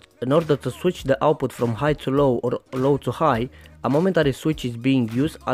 In order to switch the output from high to low or low to high, a momentary switch is being used